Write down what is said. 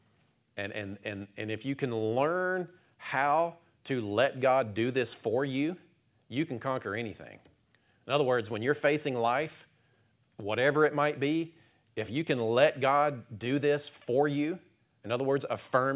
And, and, and, and if you can learn how to let God do this for you, you can conquer anything. In other words, when you're facing life, whatever it might be, if you can let God do this for you, in other words, affirm